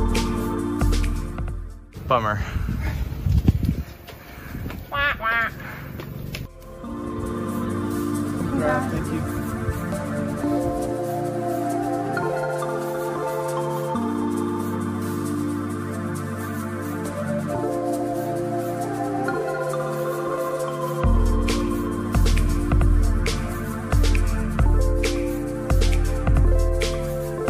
Bummer. Wah, wah. thank you.